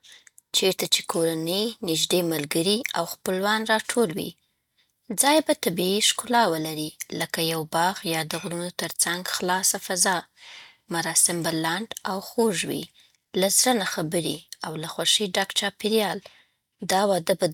چیرته چې کورنۍ، نږدې ملګري، او خپلوان راټول وي. ځای به طبیعي ښکلا ولري – لکه یو باغ یا د غرونو تر څنګ خلاص فضا. مراسم به لنډ او خوږ وي، له زړه نه خبرې، او د خوښۍ ډک چاپېریال. دا واده به